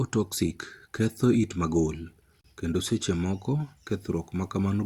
'ototoxic' ketho it magul, kendo seche moko kethruok ma kamano